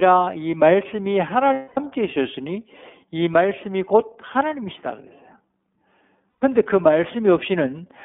이 말씀이 하나님과 함께 계셨으니 이 말씀이 곧 하나님이시다 그랬어요. 근데 그 말씀이 없이는